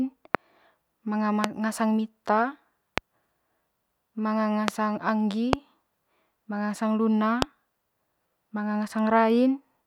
ngasang mita manga ngasang angi manga nagsang luna manga ngasang lain